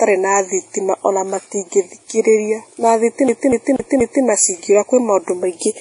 na thitima ona matĩngĩthikĩrĩria ona thitima cingĩũra kwĩ maũndũ maingĩ